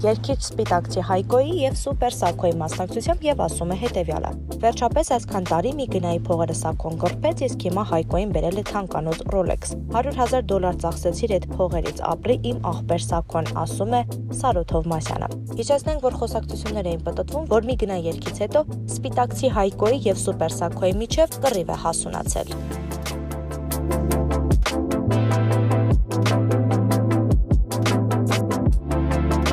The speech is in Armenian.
երկիչ Սպիտակցի Հայկոյի եւ Սուպեր Սակոյի մասնակցությամբ եւ ասում է հետեւյալը. Վերջապես այսքան տարի մի գնայի փողերը Սակոն գրպեց, իսկ հիմա Հայկոյին բերել է թանկանոց Rolex։ 100.000 դոլար ծախսեցիր այդ փողերից ապրի իմ աղբեր Սակոն, ասում է Սարոտ Հովմասյանը։ Իջացնենք, որ խոսակցություններ էին պատտվում, որ մի գնա երկից հետո Սպիտակցի Հայկոյի եւ Սուպեր Սակոյի միջև կռիվ է հասունացել։